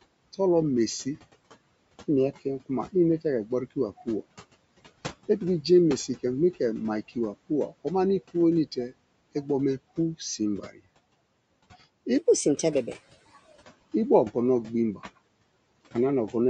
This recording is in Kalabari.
tolo me si̱ i̱ mie kien kuma i enete ke gbori ikiwa pu ba, i piki gien mesi kien i̱ ke̱ ma ikiwa pu ba okome ane i pu wenii te igbo pu sinbariye. Ipu sinte bebe-e i bio ogono gbiri ba ania-nia ogono